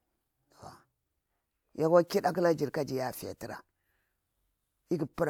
yakwa chi da aƙala jini ikha